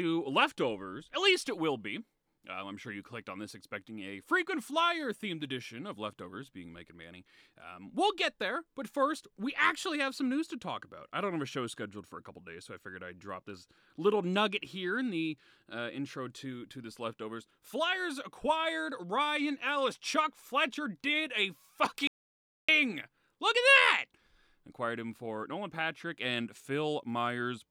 to Leftovers. At least it will be. Uh, I'm sure you clicked on this expecting a frequent flyer themed edition of Leftovers, being Mike and Manny. Um, we'll get there, but first, we actually have some news to talk about. I don't have a show scheduled for a couple days, so I figured I'd drop this little nugget here in the uh, intro to, to this Leftovers. Flyers acquired Ryan Ellis. Chuck Fletcher did a fucking thing. Look at that! acquired him for Nolan Patrick and Phil Myers.